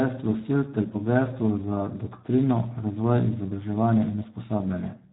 poveljstvo sil ter poveljstvo za doktrino, razvoj, izobraževanje in usposabljanje.